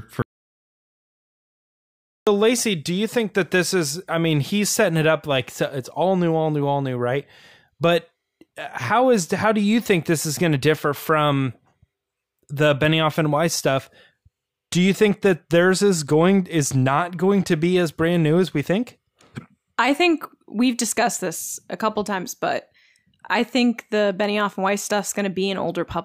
for So Lacey, do you think that this is, I mean, he's setting it up like it's all new, all new, all new, right? But uh, how is, how do you think this is going to differ from the Benioff and Weiss stuff do you think that theirs is going is not going to be as brand new as we think? I think we've discussed this a couple times, but I think the Benioff and Weiss stuff's going to be an Old Republic.